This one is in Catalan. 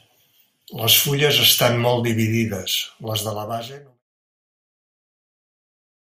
Les fulles estan molt dividides; les de la base només estan dentades.